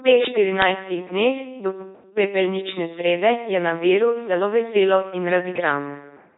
teh štirinajstih dneh do pepelnične srede je na Viru zelo veselo in razigrano.